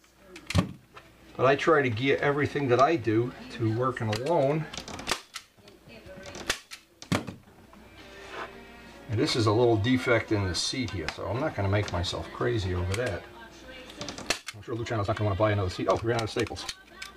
But I try to gear everything that I do to working alone. And this is a little defect in the seat here, so I'm not going to make myself crazy over that sure Luciano's not going to want to buy another seat. Oh, he ran out of staples.